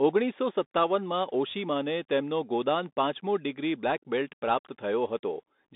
ઓગણીસો સત્તાવનમાં ઓશિમાને તેમનો ગોદાન પાંચમો ડિગ્રી બ્લેક બેલ્ટ પ્રાપ્ત થયો હતો,